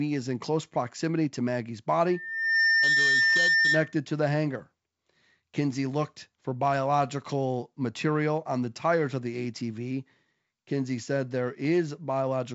is in close proximity to Maggie's body under a shed connected to the hangar. Kinsey looked for biological material on the tires of the ATV Kinsey said there is biological